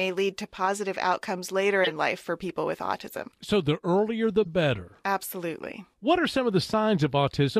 may lead to positive outcomes later in life for people with autism. So the earlier the better. Absolutely. What are some of the signs of autism